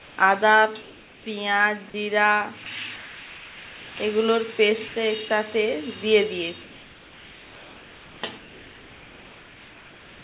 আদা পেঁয়াজ জিরা এগুলোর পেস্টটা একসাথে দিয়ে দিয়েছি